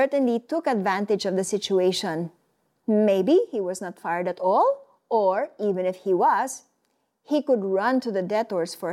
certainly took advantage of the situation. Maybe he was not fired at all, or even if he was, he could run to the debtors for